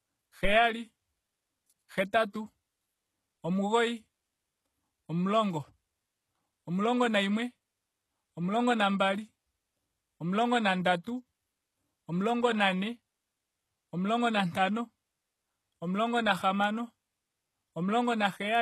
heyali. hetatu. omugoyi. omulongo. omulongo nayimwe. omulingo nambali. omulongo na ndatu. omulongo nane. omulongo nantano. omulongo nahamano. omulongo naheyali.